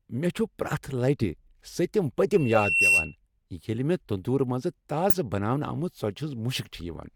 مےٚ چھُ پرٛیتھ لٹہ سٔتم پٔتم یاد پیوان ییٚلہ مےٚ تندور منٛز تازٕ بناونہٕ آمژِ ژۄچہ ہنٛد مشک چھ یوان۔